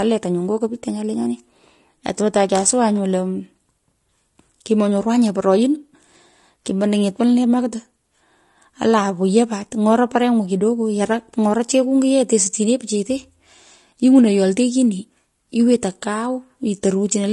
aletan nyo kopich tonyan lenyoni totai kyasuwan nyu lo, kimonyorwanye poroin, kimunungit wole makit, ala wayo pat ng’ora pureny’u kidogo yara. Ng’ora cheku ngiyee kidogo tesutyinei pichete, ingwunoi yoltelchini, iwetoi kao toru chino